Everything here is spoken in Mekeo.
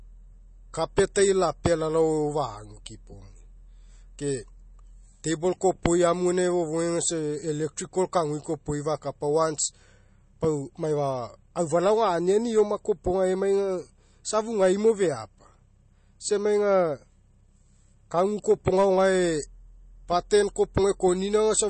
carpet'ai lapea lalao fogu kipo moia ke table kopoi amu gaina fofouga aga isa electrical kagui kopoga fakapa emai aga isa afugaimo feapa isa emai aga kagu kopoga aga gae button kopoga ekonina aga isa